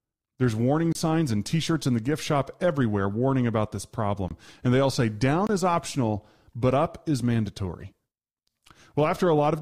There's warning signs and t shirts in the gift shop everywhere warning about this problem, and they all say down is optional, but up is mandatory. Well, after a lot of